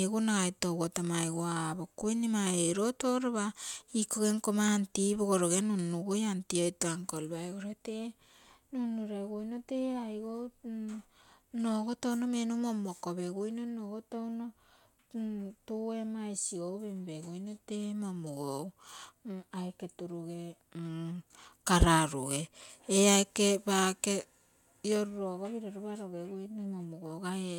egu nagai toguo tomaipigu aapokui mne mai oiro touno lopa ikoge nkomma aunty pogoroge nunnugui. aunty oito uncle paigoroge tee nunnureguine tee aigou nno touno menu monmo kopeguino, nno touno tue ama isigou penpeguino tee ama momugou aike turuge kararuge, ee aike pake iorurogo piro lopa logeguine momugouga,